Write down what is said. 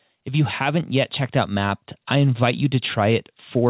If you haven't yet checked out Mappd, I invite you to try it for